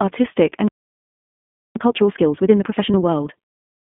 artistic and cultural skills within the professional world.